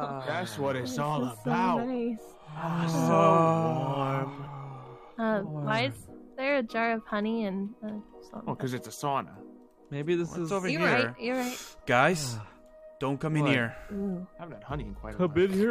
that's what it's all about. Ah, so nice. Oh, so warm. Uh, why is there a jar of honey and? Uh, oh, because it's a sauna. Maybe this What's is over you're here. Right, you're right. Guys, ah. don't come what? in here. I haven't had honey in quite a while. Come in here.